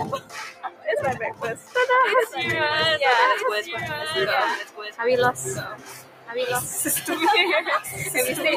That's my breakfast. Ta-da! Are serious? Yeah. Let's go, let's go. Let's go. Have we lost? closest to me and we stay